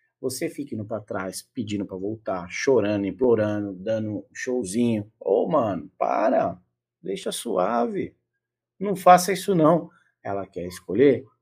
Você fica indo pra trás, pedindo para voltar, chorando, implorando, dando um showzinho. Ô, oh, mano, para, deixa suave. Não faça isso não. Ela quer escolher